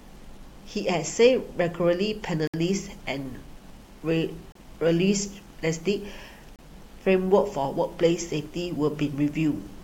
he had said and ray framework for workplace safety were being reviewed